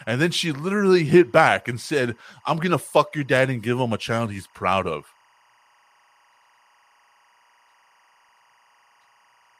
And then she literally hit back and said, I'm going to fuck your dad and give him a child he's proud of.